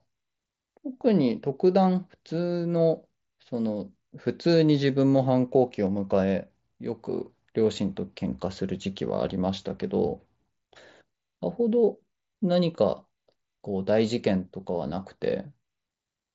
特に特段普通の、その、普通に自分も反抗期を迎え、よく両親と喧嘩する時期はありましたけど、さほど何かこう大事件とかはなくて、